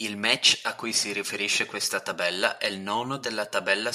Il match a cui si riferisce questa tabella è il nono della tabella